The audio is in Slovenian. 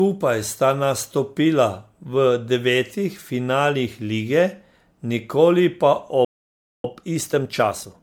Skupaj sta nastopila v devetih finalih lige, nikoli pa ob istem času.